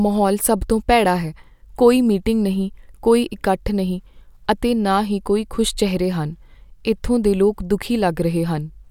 ਮਾਹੌਲ ਸਭ ਤੋਂ ਭੈੜਾ ਹੈ, ਕੋਈ ਮੀਟਿੰਗ ਨਹੀਂ, ਕੋਈ ਇਕੱਠ ਨਹੀਂ ਅਤੇ ਨਾ ਹੀ ਕੋਈ ਖੁਸ਼ ਚਿਹਰੇ ਹਨ। ਇੱਥੋਂ ਦੇ ਲੋਕ ਦੁਖੀ ਲੱਗ ਰਹੇ ਹਨ।